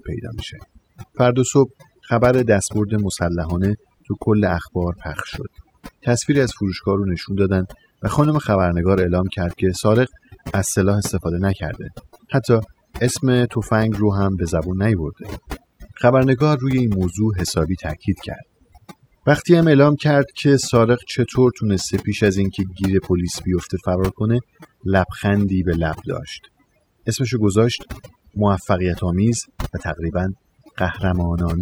پیدا میشه فردا صبح خبر دستبرد مسلحانه تو کل اخبار پخش شد تصویری از فروشگاه رو نشون دادن و خانم خبرنگار اعلام کرد که سارق از سلاح استفاده نکرده حتی اسم تفنگ رو هم به زبون نیورده خبرنگار روی این موضوع حسابی تاکید کرد وقتی هم اعلام کرد که سارق چطور تونسته پیش از اینکه گیر پلیس بیفته فرار کنه لبخندی به لب داشت اسمشو گذاشت موفقیت آمیز و تقریبا قهرمانانه